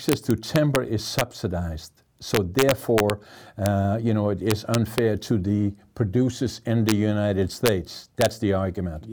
to timber is subsidized. So therefore, uh, you know, it is unfair to the producers in the United States. That's the argument.